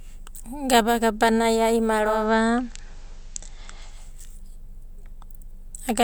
Gabagabanai a ima ro'ava